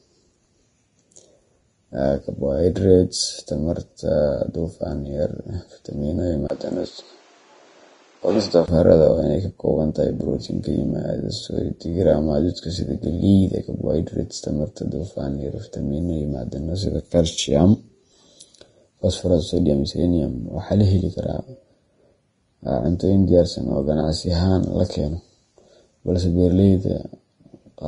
carbohydrates tamarta, dufan yar, fiitamiinno iyo macdano sida calcium, phosphorus, sodium and selenium. Waxaa la heli karaa cuntooyin diyaarsan oo ganacsi ahaan la keeno, balse beeraleyda